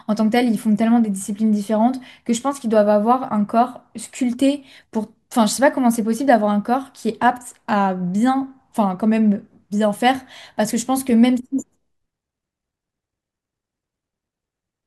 en tant que tel, ils font tellement des disciplines différentes que je pense qu'ils doivent avoir un corps sculpté pour... Enfin, je sais pas comment c'est possible d'avoir un corps qui est apte à bien, enfin quand même bien faire. Parce que je pense que même... si,